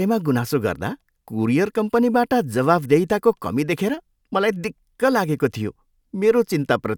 बारेमा गुनासो गर्दा कुरियर कम्पनीबाट जवाफदेहिताको कमी देखेर मलाई दिक्क लागेको थियो। मेरो चिन्ताप्रति